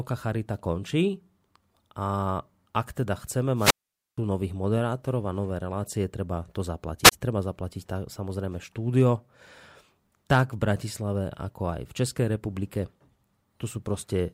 roka Charita končí a ak teda chceme nových moderátorov a nové relácie, treba to zaplatiť. Treba zaplatiť tá, samozrejme štúdio, tak v Bratislave, ako aj v Českej republike. Tu sú proste